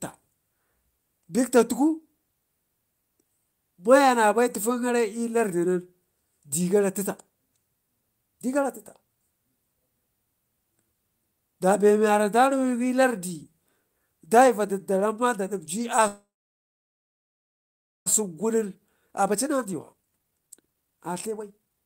biktatku maya nabai tuten gora l'lardi nen degara tetta degara tetta, ɗabe miware da ruwegun lardi daivadu da romma da da ɗibji asek gun nen abacina diwa adlaiyi bai